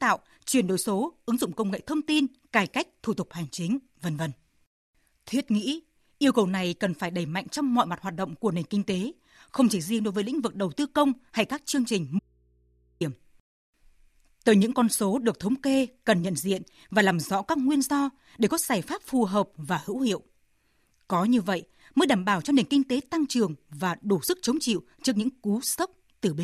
tạo, chuyển đổi số, ứng dụng công nghệ thông tin, cải cách thủ tục hành chính, vân vân. Thiết nghĩ, yêu cầu này cần phải đẩy mạnh trong mọi mặt hoạt động của nền kinh tế, không chỉ riêng đối với lĩnh vực đầu tư công hay các chương trình mục điểm. Từ những con số được thống kê cần nhận diện và làm rõ các nguyên do để có giải pháp phù hợp và hữu hiệu. Có như vậy mới đảm bảo cho nền kinh tế tăng trưởng và đủ sức chống chịu trước những cú sốc từ bên